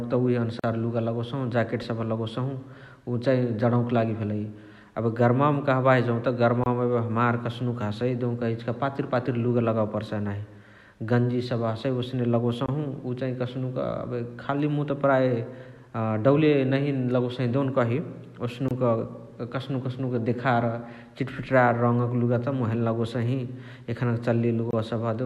जणवमा त लुगा लगोसहु जस्केत सबह लगोसहु । उ चाही जणवोमा लगोसहु । अब गर्मावमा कहबाही जौत गर्मावम हमार कस्नुक हसइ देउकही इचिका पातिर पातिर लुगा लगावे पर्साइ नाही । गन्जी सबह हसइ ओसने लगोसहु उ चाही कसनुक एबे खाली मुत प्राए डौले नहिय लगोसही देउनकही । ओसनुक कस्नुक कस्नुक देखार चित्ट्फिटरार रङ लुगा त मुइ हैने लगोसही । एखानेक चलालि लुगवा सबह